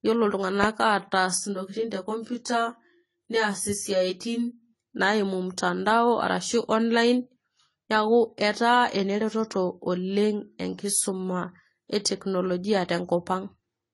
ltunganak ataas ntokitin te komputa neas siatin naimu online neaku eta eneretoto oleng enkisuma e teknologia tenkop aang.